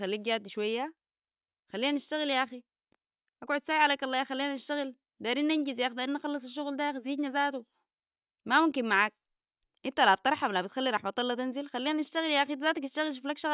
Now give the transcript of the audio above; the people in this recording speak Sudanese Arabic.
تخليك جادي شوية خلينا نشتغل يا خي أقعد ساي عليك الله يا خلينا نشتغل دارين ننجز ياخ دارين نخلص الشغل ده ياخ زهجنا زاتو ما ممكن معاك إتا لا بترحم لا بتخلي رحمة الله تنزل خلينا نشتغل يا أخي إتا ذاتك اشتغل شوف لك شغلا